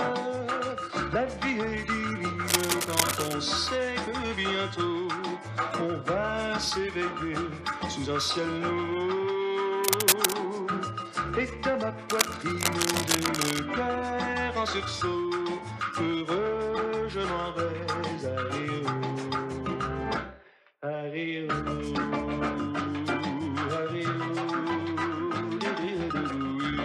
La vie est divine quand on sait que bientôt on va s'éveiller sous un ciel nouveau et à ma poitrine j'ai le cœur en sursaut. Heureux, je m'en vais,